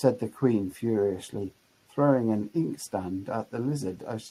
said the Queen furiously, throwing an inkstand at the Lizard as